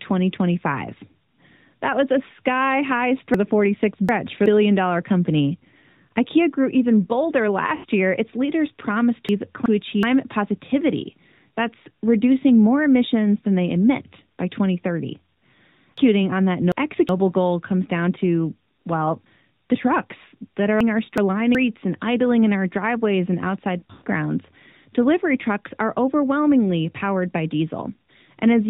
2025. That was a sky high stretch for the $46 billion company. IKEA grew even bolder last year. Its leaders promised to achieve climate positivity. That's reducing more emissions than they emit by 2030. Executing on that noble goal comes down to, well, the trucks that are lining our streets and idling in our driveways and outside playgrounds. Delivery trucks are overwhelmingly powered by diesel. And as